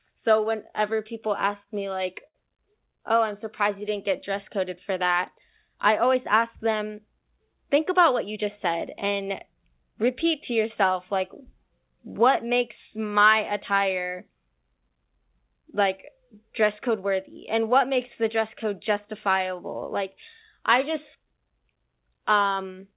So whenever people ask me like, "Oh, I'm surprised you didn't get dress coded for that." I always ask them, "Think about what you just said and repeat to yourself like what makes my attire like dress code worthy and what makes the dress code justifiable?" Like I just um